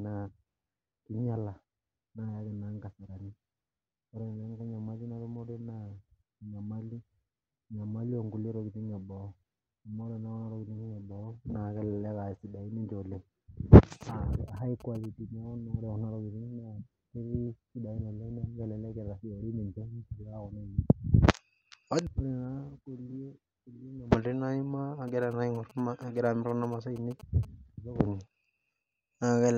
na inyaka nikiaka nkasarani enyamali onkulie tokitin eboo oleng naa neaku naa ore kuna tokitin na ntokitin sidain oleng amu melek enasia ore nakulie nyamalitin naimaa amirita masaa olchamba lai na